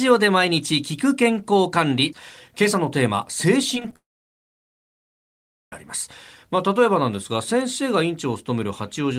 ジオで毎日聞く健康管理。今朝のテーマ、精神科あります。まあ、例えばなんですが、先生が院長を務める八王子